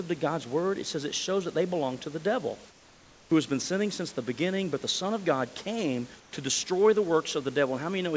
to God's word. It says it shows that they belong to the devil, who has been sinning since the beginning, but the Son of God came to destroy the works of the devil. And how many know he